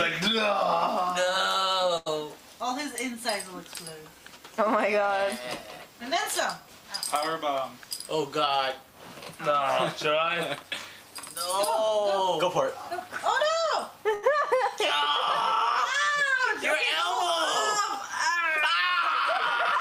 like, no. No. All his insides will explode. Oh, my God. And then some. Power bomb. Oh, God. No, should I? No. Go, go. go for it.